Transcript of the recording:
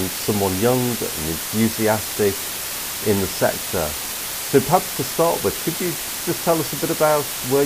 someone young and enthusiastic in the sector. So, perhaps to start with, could you just tell us a bit about where